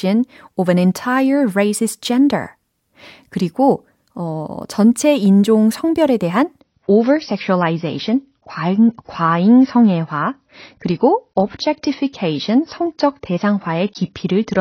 of an entire race's gender. 그리고 어, 전체 인종 성별에 대한 over-sexualization, 과잉, 과잉 성애화, 그리고 objectification, 성적 대상화의 깊이를